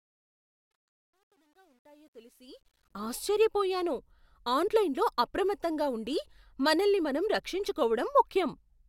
కొన్ని ఎంత అధునాతనంగా ఉంటాయో తెలిసి ఆశ్చర్యపోయాను. ఆన్లైన్లో అప్రమత్తంగా ఉండి, మనల్ని మనం రక్షించుకోవడం ముఖ్యం.